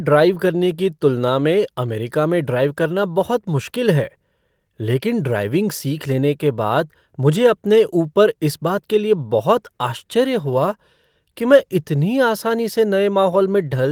drive करने की तुलना में अमेरिका में ड्राइव करना बहुत मुश्किल है, लेकिन ड्राइविंग सीख लेने के बाद मुझे अपने ऊपर इस बात के लिए बहुत आश्चर्य हुआ कि मैं इतनी आसानी से नए माहौल में ढल